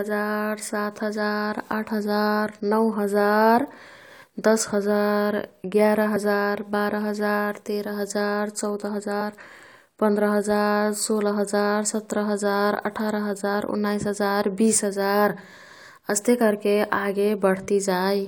हजार, सात हजार, आठ हजार, नौं हजार, दस हजार, गेरा हजार, बारा हजार, तेरा हजार, चौदा हजार, पन्द्रा हजार, सोह्रा हजार, सत्र हजार, अठारा हजार, उन्नाईस हजार, बिस हजार अस्ते कर्के आगे बढ्ती जाई।